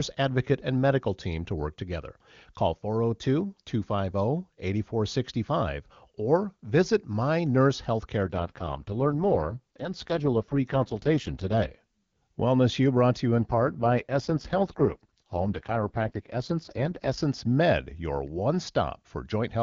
advocate and medical team to work together. Call 402 250 8465 or visit mynursehealthcare.com to learn more and schedule a free consultation today. Wellness U brought to you in part by Essence Health Group home to Chiropractic Essence and Essence Med, your one stop for joint